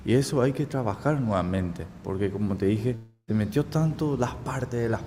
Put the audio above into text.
Y eso hay que trabajar nuevamente, porque como te dije, se metió tanto las partes de la